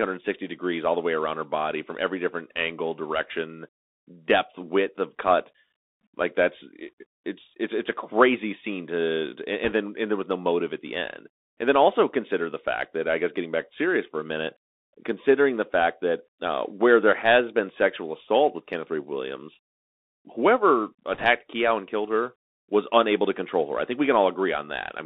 360 degrees all the way around her body from every different angle direction depth, width of cut. Like that's it's it's it's a crazy scene to, and then and then with no motive at the end. And then also consider the fact that I guess getting back serious for a minute, considering the fact that uh, where there has been sexual assault with Kenneth Ray Williams, whoever attacked Kiao and killed her was unable to control her. I think we can all agree on that. I mean,